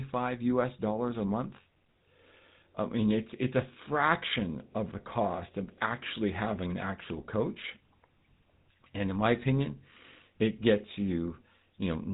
25 US dollars a month. I mean, it's, it's a fraction of the cost of actually having an actual coach. And in my opinion, it gets you, you know,